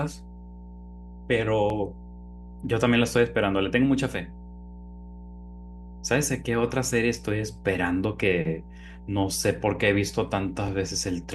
pero yo también la estoy esperando. Le tengo mucha fe. ¿Sabes de qué otra serie estoy esperando que no sé por qué he visto tantas veces el